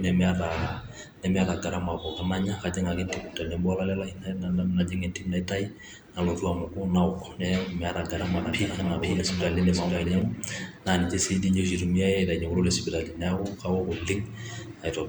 nemeeta gharama pooki nanya kajing ake entim tenebo olalem lai najing entim naitai nalotu amuku nawok neeku meeta gharama pii enaa kulo lesipitali lindim ashomo ainy`iang`u naa ninche sii doi oshi eitumiai aitainyie kulo lesipitali neeku kawok oleng